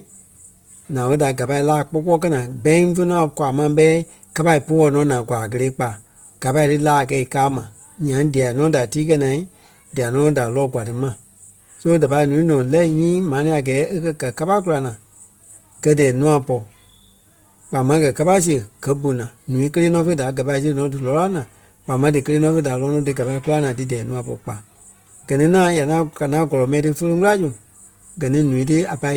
naa ɓé da gapai laa kpɔ́ kpɔ kɛ́ naa. Bank fe nɔ a kwaa maa ɓɛi kapa púɔɔ nɔ naa gwaa kélee kpa. Gapai ti laa kɛɛ káa ma nyaŋ dia nɔ da tíi kɛ naa dia nɔ ɓé da lɔ kwaa ti ma. So da pâi núu tɔnɔ lɛ́ nyii maa nɛ̃ɛ a gɛɛ e kɛ̀ gɛ̀ gɛ kapa kula naa gɛ dɛɛ nûa pɔ́. Kpaa máŋ gɛ kapa siɣe gɛ bu naa nûa kélee nɔ fé da gapai siɣe nɔ dí lɔ la naa kpaa máŋ díkelee nɔ fe da lɔ nɔ dí gapai kula naa dí dɛɛ nûa pɔ́ kpa. Gɛ ni ŋaŋ ya ŋaŋ ka ŋaŋ gɔlɔ mɛni ti filiŋ kula gɛ ni ǹúui ti a pâi